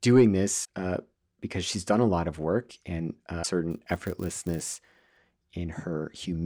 doing this uh, because she's done a lot of work and uh, certain effortlessness in her